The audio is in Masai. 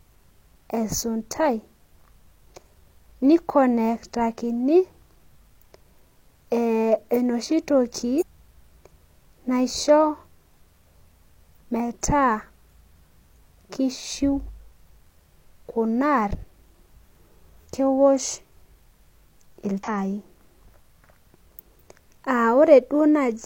esuntai nikonektakini enoshi toki, naisho metaa kishiu Kuna aarn keosh iltaai. ore duoo naaji